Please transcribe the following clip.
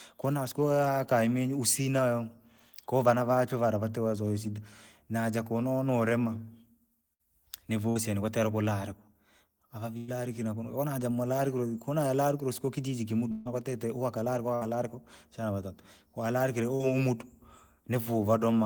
kanasiku haa kaimenyua usinaa, konavana vachwe vala vatu uvazoizile. Naja kunono urimaa, nivuse nukatela ukulala uku, avavilakira kuno vonaja molali kula konamolakirire isiko kijiji kimudu maa kutite huu akalarikwa huu akalakirwa. Shana valarikwa huu muntuu, ni fuu vodomaa